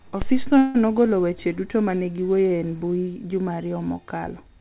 Ofisno nogolo weche duto ma ne giwuoye e mbui juma ariyo mokalo.